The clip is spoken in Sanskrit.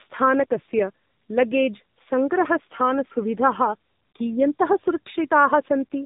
रेल्स्थानकस्य लगेज् सङ्ग्रहस्थानसुविधाः कियन्तः सुरक्षिताः सन्ति?